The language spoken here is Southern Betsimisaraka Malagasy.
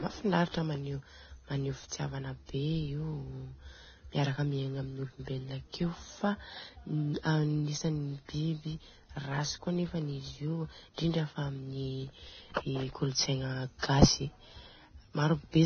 mafinaritra, maneo fitiavana be io, miaraka miegna amin'ny olombelona akeo. Fa agnisany biby ratsy koa anefany izy io. Indrindra fa kolontsegna gasy, maro be